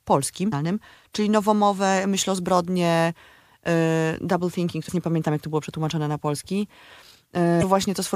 polskim, nieoryginalnym, czyli nowomowę, myśl o zbrodnie, E, double thinking, nie pamiętam, jak to było przetłumaczone na polski, e, to właśnie to